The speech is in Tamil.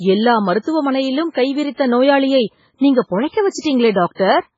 எல்லா மருத்துவமனையிலும் கை விரித்த நோயாளியை நீங்க பொழைக்க வச்சிட்டீங்களே டாக்டர்